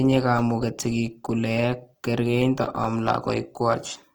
Tinyei kamuget sikik kulek kergeinto om lakoikwach.